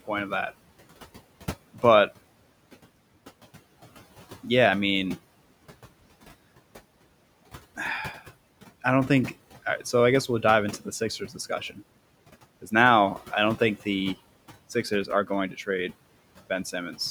point of that. But yeah, I mean, I don't think. All right, so I guess we'll dive into the Sixers discussion. Because now I don't think the Sixers are going to trade Ben Simmons